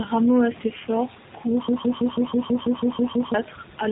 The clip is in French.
Rameaux assez forts, courts, rougeâtre, à